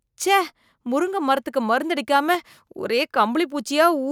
ச்சே, முருங்க மரத்துக்கு மருந்து அடிக்காம ஒரே கம்பளி பூச்சியா